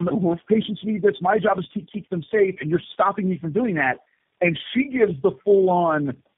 mm-hmm. patients need this. My job is to keep them safe, and you're stopping me from doing that. And she gives the full on.